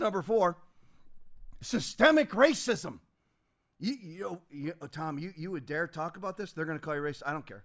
number four systemic racism. You, you, you Tom, you, you would dare talk about this? They're going to call you racist. I don't care.